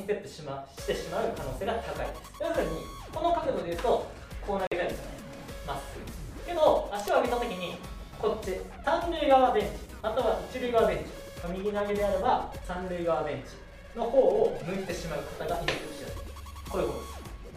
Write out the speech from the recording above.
ステップし,、ま、してしまう可能性が高いです要するにこの角度で言うとこう投げたいですよねまっすぐけど足を上げた時にこっち三塁側ベンチまたは一塁側ベンチ右投げであれば三塁側ベンチの方を向いてしまう方がいるとしやすいこういうことです